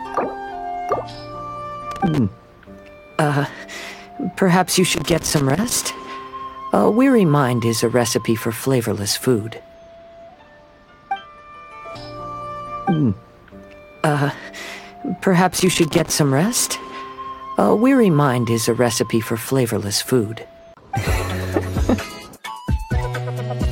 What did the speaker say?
Mm. Uh, perhaps you should get some rest? A weary mind is a recipe for flavorless food. Mm. Uh, perhaps you should get some rest? A weary mind is a recipe for flavorless food.